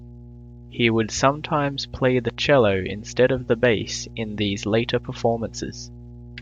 He would sometimes play the cello instead of the bass in these later performances.